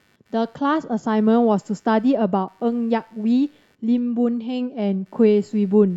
the class assignment was to study about Ng Yak Whee Lim Boon Heng and Kuik Swee Boon